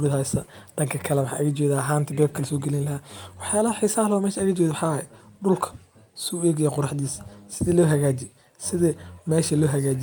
oo aadka looga yaqaano kenya gaar ahaan marka aay tagto isbitaalka waxaa lagu daraa nyanya lajarjaray boosha waxaa kale oo muhiim u ah